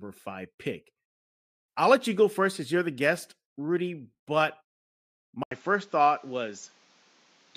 five pick? I'll let you go first as you're the guest, Rudy. But my first thought was